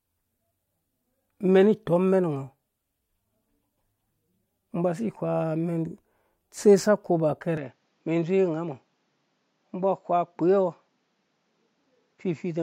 umen ikpɔmmen ungo ungo uba usi ihwaɔ umenitsesa akobo akɛrɛ umen indozowe ungamɔɔ ungo uba uhwa ukpeɔ ififitem